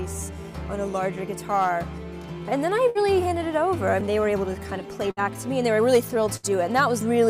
piece on a larger guitar. And then I really handed it over and they were able to kind of play back to me and they were really thrilled to do it. And that was really